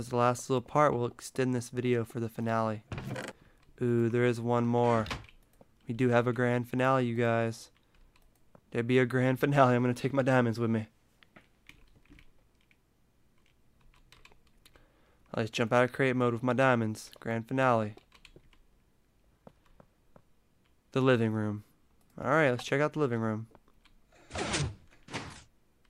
is the last little part. We'll extend this video for the finale. Ooh, there is one more. We do have a grand finale, you guys. There'd be a grand finale. I'm going to take my diamonds with me. Let's jump out of create mode with my diamonds. Grand finale. The living room. Alright, let's check out the living room.